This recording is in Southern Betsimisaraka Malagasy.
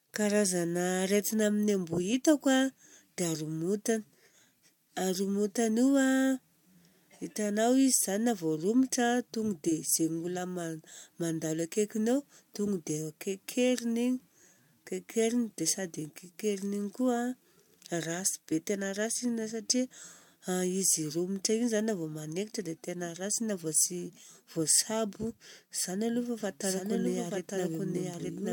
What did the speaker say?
Karazan'aretina amin'ny amboa hitako an, dia aromotana. Aromotana io an, hitanao izy zany na vô romotra an, tonga dia zegny olona man-mandalo akekiny eo, tonga dia kekeriny igny, kekeriny dia sady kekeriny igny koa an. Ratsy be tena ratsy igny satria, izy romotra igny zany na vao magneketra dia tena ratsy igny na vô tsy voatsabo. Izany aloha ny fahafantarako ny aretina avy amin'ny amboa io